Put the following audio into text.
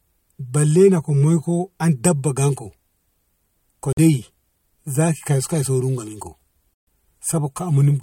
balle no ko moiko an dabba ganko ko dei zaki kaiso kaiso wurin gominko sabo ka amun mu